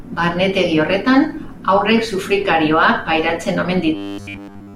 Barnetegi horretan haurrek sufrikarioak pairatzen omen dituzte.